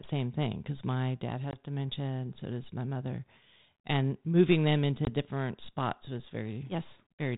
same thing because my dad has dementia and so does my mother and moving them into different spots was very yes very